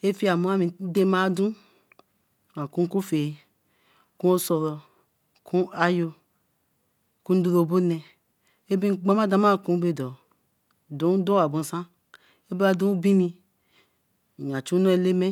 Efiamuru ami dama adun akun kofea kun soro kun ayo kun doro benye abin kpomadama kun baedow dun doer abo nsan bra adun bini nga chu nmu Eleme